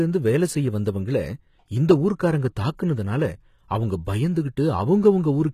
ஊர்லேந்து வேலை செய்ய வந்தவங்கள, இந்த ஊர்க்காரங்க தாக்குனதுனால அவங்க பயந்துகிட்டு அவங்கவங்க ஊருக்கே